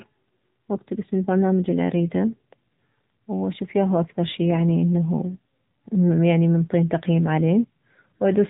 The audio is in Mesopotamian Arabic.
واكتب اسم البرنامج اللي اريده واشوف ياهو اكثر شي يعني انه منطين يعني تقييم عليه وادوس